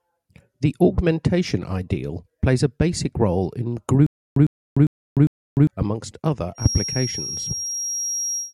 The augmentation ideal plays a basic role in group amongst other applications.